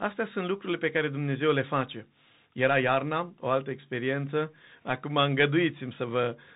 Astea sunt lucrurile pe care Dumnezeu le face. Era iarna, o altă experiență. Acum îngăduiți-mi să vă